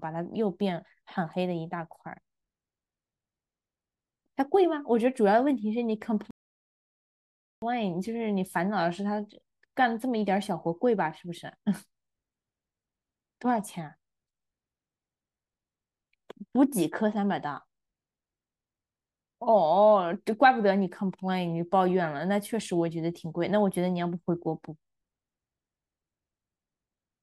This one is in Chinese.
把它又变很黑的一大块。它贵吗？我觉得主要的问题是你 complain，就是你烦恼的是它这干这么一点小活贵吧？是不是？多少钱啊？补几颗三百大？哦哦，这怪不得你 complain，你抱怨了。那确实，我觉得挺贵。那我觉得你要不回国补？